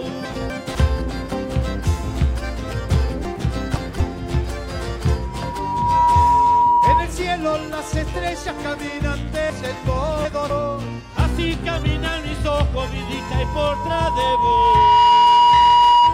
En el cielo las estrellas caminan de dos en dos. Así caminan mis ojos, mi y por de vos.